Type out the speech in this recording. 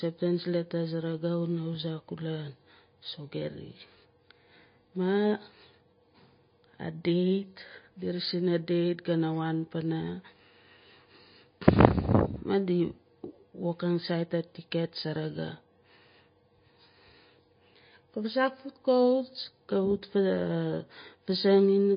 acceptance letter kuna wuza kula sogeri ma adate di resin a date gana waan pana maah di wokang sait a ticket saraga ga vaazak vut ko ga wut va vazae